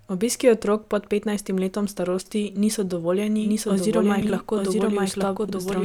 Obiski otrok pod petnajstim letom starosti niso dovoljeni oziroma jim lahko dovoli vstop